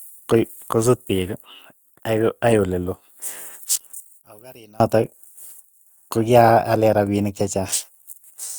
koip kosut peek ako akoi ole loo, ako kariit natok kokyaale rapinik che chaang,